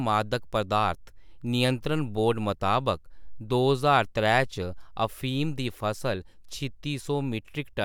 मादक पदार्थ नियंत्रण बोर्ड मताबक दो ज्हार त्रै च अफीम दी फसल छित्ती सौ मीट्रिक